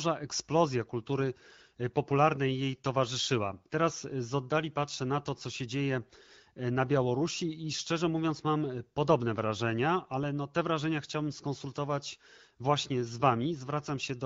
eksplozja kultury e, popularnej jej towarzyszyła. Teraz z oddali patrzę na to, co się dzieje E, na Białorusi i szczerze mówiąc mam e, podobne wrażenia, ale no te wrażenia chciałbym skonsultować właśnie z Wami. Zwracam się